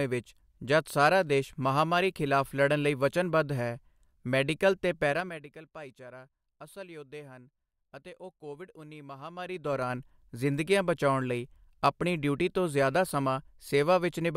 ਵਿੱਚ ਜਦ ਸਾਰਾ ਦੇਸ਼ ਮਹਾਮਾਰੀ ਖਿਲਾਫ਼ ਲੜਨ ਲਈ ਵਚਨਬੱਧ ਹੈ, ਮੈਡੀਕਲ ਤੇ ਪੈਰਾਮੈਡੀਕਲ ਭਾਈਚਾਰਾ ਅਸਲ ਯੋਧੇ ਹਨ ਅਤੇ ਉਹ ਕੋਵਿਡ ਉੱਨੀ ਮਹਾਮਾਰੀ ਦੌਰਾਨ ਜ਼ਿੰਦਗੀਆਂ ਬਚਾਉਣ ਲਈ ਆਪਣੀ ਡਿਊਟੀ ਤੋਂ ਜ਼ਿਆਦਾ ਸਮਾਂ ਸੇਵਾ ਨਿਭਾ